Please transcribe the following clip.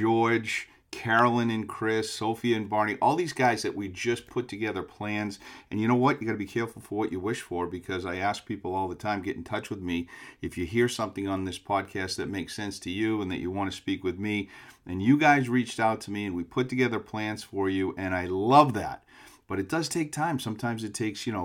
George, Carolyn and Chris, Sophia and Barney, all these guys that we just put together plans. And you know what? You got to be careful for what you wish for because I ask people all the time get in touch with me. If you hear something on this podcast that makes sense to you and that you want to speak with me, and you guys reached out to me and we put together plans for you, and I love that. But it does take time. Sometimes it takes, you know,